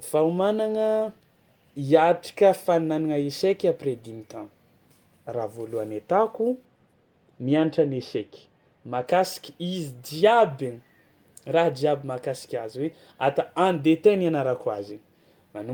Fagnomanagna hiatrika fifaninanagna échec après dimy taona: raha voalohany atako mianatra ny échec, mahakasika izy jiaby igny, raha jiaby mahakasika azy hoe at- en détail ny ianarako azy igny,